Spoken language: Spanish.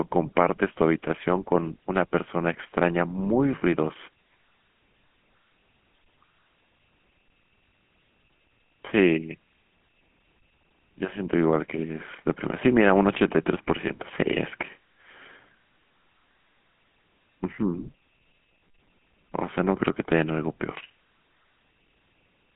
compartes tu habitación con una persona extraña muy ruidosa. Sí, yo siento igual que es la primera. Sí, mira, un 83%. Sí, es que. ujú. O sea, no creo que te den algo peor.